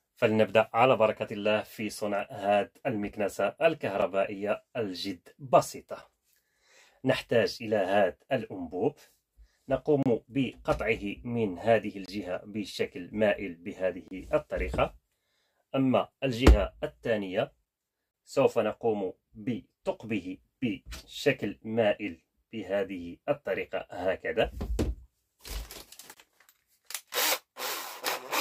فلنبدا على بركه الله في صنع هذه المكنسه الكهربائيه الجد بسيطه نحتاج الى هذا الانبوب نقوم بقطعه من هذه الجهه بشكل مائل بهذه الطريقه اما الجهه الثانيه سوف نقوم بثقبه بشكل مائل بهذه الطريقة هكذا